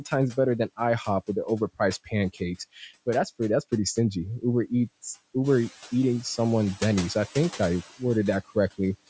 times better than IHOP with their overpriced pancakes. But that's pretty, that's pretty stingy. Uber Eats, Uber eating someone Denny's. I think I worded that correctly.